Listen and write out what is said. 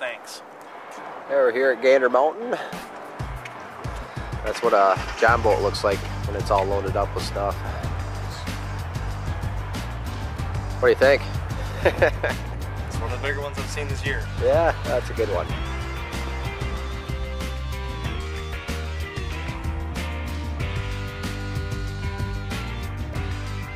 Thanks. Yeah, we're here at Gander Mountain. That's what a jon boat looks like when it's all loaded up with stuff. What do you think? it's one of the bigger ones I've seen this year. Yeah, that's a good one.